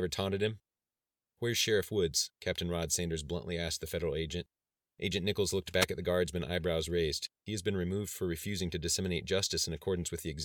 taunted him. Where's Sheriff Woods? Captain Rod Sanders bluntly asked the federal agent. Agent Nichols looked back at the guardsman, eyebrows raised. He has been removed for refusing to disseminate justice in accordance with the